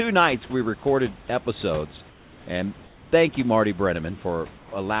nights. We recorded episodes, and thank you, Marty Brennaman, for